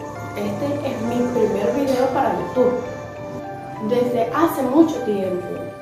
este es mi primer video para YouTube. Desde hace mucho tiempo